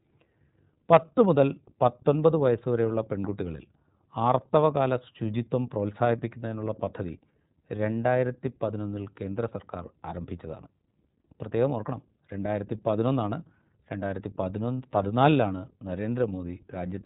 പത്ത് മുതൽ പത്തൊൻപത് വയസ്സുവരെയുള്ള പെൺകുട്ടികളിൽ ആർത്തവകാല ശുചിത്വം പ്രോത്സാഹിപ്പിക്കുന്നതിനുള്ള പദ്ധതി രണ്ടായിരത്തി പതിനൊന്നിൽ കേന്ദ്ര സർക്കാർ ആരംഭിച്ചതാണ് പ്രത്യേകം ഓർക്കണം രണ്ടായിരത്തി പതിനൊന്നാണ് രണ്ടായിരത്തി പതിനൊന്ന് പതിനാലിലാണ് നരേന്ദ്രമോദി രാജ്യത്തിൻ്റെ